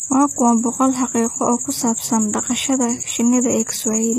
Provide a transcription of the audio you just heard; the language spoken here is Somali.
Waa kuwan boqol xaqiiqo oo ku saabsan dhaqashada shinnida ee Kiswahili: